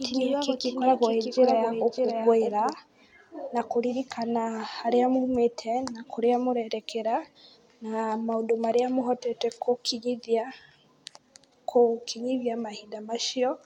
Ingiuga gũtinia keki ĩkoragwo ĩ njĩra ya gũkũngũĩra na kũririkana harĩa mumĩte na kũrĩa mũrerekera na maũndũ marĩa mũhotete gũkinyithia, gũkinyithia mahinda macio,